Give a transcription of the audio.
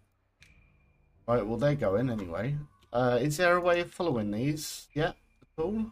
All right, well, they're going anyway. Uh, is there a way of following these? Yeah, cool.